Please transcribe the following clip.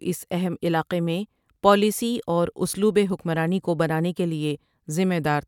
اس اہم علاقے میں پالیسی اور اسلوب حکمرانی کو بنانے کے لیے ذمہ دار